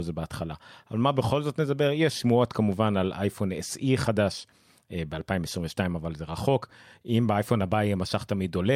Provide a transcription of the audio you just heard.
זה בהתחלה. על מה בכל זאת נדבר יש שמועות כמובן על אייפון SE חדש. אה, ב-2022 אבל זה רחוק אם באייפון הבא יהיה משך תמיד דולק